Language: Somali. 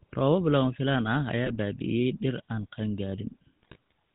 Roobab lama filaan ah ayaa baabi'iyay dhir aan qaangaarin.